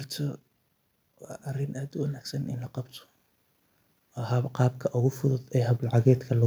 hortu wa ariin aad u wanagsan 8n lagabto, gabka ogufudud oo hab lacagedka